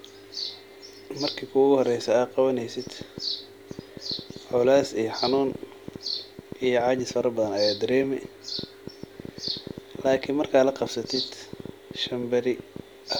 marki kugu horeyse aa qabaneysid culeys iyo xanuun iyo cajis fara badan ayad dareeni lakin markad la qabsatid afar beri